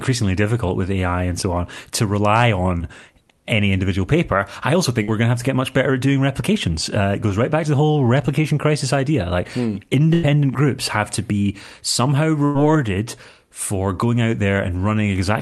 increasingly difficult with AI and so on to rely on any individual paper. I also think we're going to have to get much better at doing replications. Uh, it goes right back to the whole replication crisis idea. Like mm. independent groups have to be somehow rewarded for going out there and running exactly